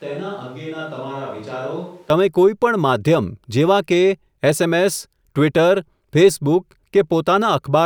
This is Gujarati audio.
તેના અંગેના તમારા વિચારો, તમે કોઈ પણ માધ્યમ જેવા કે, એસએમએસ, ટ્વિટર, ફેસબુક કે પોતાના